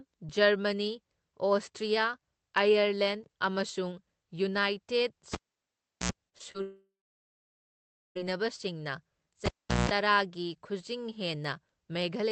Germany, Austria, Ireland ꯑꯃꯁꯨꯡ United ꯁꯨꯔꯨꯡꯒꯤ ꯅꯩꯅꯕꯁꯤꯡꯅ ꯇꯔꯥꯒꯤ ꯈꯨꯖꯤꯡ ꯍꯦꯟꯅ ꯃꯦꯘꯥꯂꯌꯥꯗ